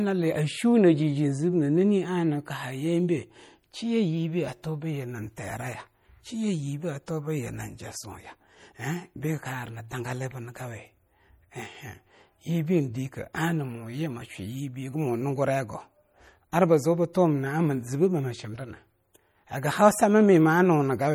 zlmlmileli a shunji jinzib ne nani ana kahayenbei shiya yi bei ato byinam Teraya, shiye yibei ato byinam Jaseuya arbika arbna Tangale bngawi? eing ghe yibei ndike ana m yi mshwuyibei hagmu nungurayago m shimdna? haghausama mi mano'ngawi?